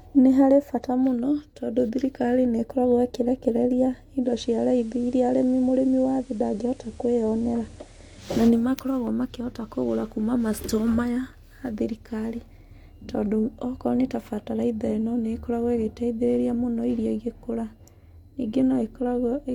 Nĩ harĩ bata mũno tondũ thirikari nĩ ĩkoragwo ĩkĩrekereria indo cia raithi iria mũrĩmi wa thĩ ndangĩhota kwĩonera na nĩkoragwo makĩhota kũgũra kuma macitoo maya ma thirikari tondũ okorwo nĩ ta bataraitha ta ĩno, nĩ ĩkoragwo ĩgĩteithĩrĩria mũno irio igĩkũra. Ningĩ no ĩgĩkoragwo